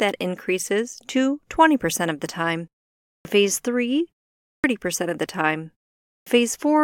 that increases to 20% of the time. phase three, 30% of the time. phase 4,